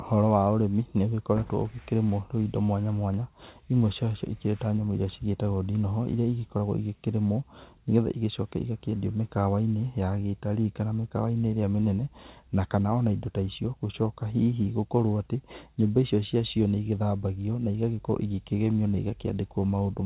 Ũhoro wa ũrĩmi nĩ ũgĩkoretwo ũgĩkĩrĩmwo rĩu indo mwanya mwanya, imwe cia cio ikĩrĩ ta nyamũ iria cigĩtagwo ndinoho iria igĩkoragwo ikĩrimwo, nĩgetha icoke igakĩendio mĩkawa-inĩ ya gĩtarii, kana mĩ kawa-inĩ ĩrĩa mĩnene. Na kana ona indo ta icio gũcoka hihi gũkorwo atĩ nyũmba icio cia cio nĩ igĩthambagio na igagĩkorwo igĩkĩgemio na igakĩandĩkwo maũndũ